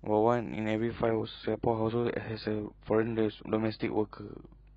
about one in every five or Singapore households has A foreign domestic worker